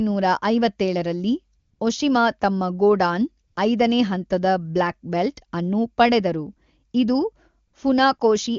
ಐವತ್ತೇಳರಲ್ಲಿ, Oshima ತಮ್ಮ ಗೋಡಾನ್ (ಐದನೇ ಹಂತದ ಬ್ಲ್ಯಾಕ್ ಬೆಲ್ಟ್ ) ಅನ್ನು ಪಡೆದರು, ಇದು ಫುನಾಕೋಶಿ